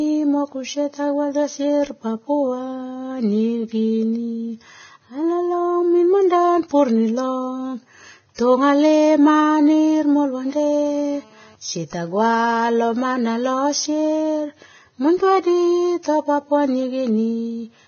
mo kusieta gua tua sier papua new guinea alolong min var ndan pur mi long tonga le manir molvande sieta gua lo mana lol sier mun tua di to papua new guinea.